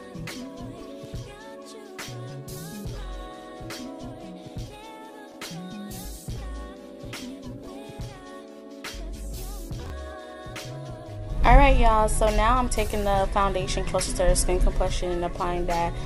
Alright y'all, so now I'm taking the foundation closer to her skin complexion and applying that